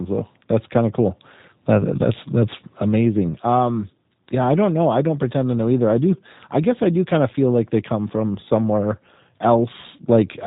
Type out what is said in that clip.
though. That's kind of cool. That, that's that's amazing. Um, yeah, I don't know. I don't pretend to know either. I do. I guess I do kind of feel like they come from somewhere else. Like I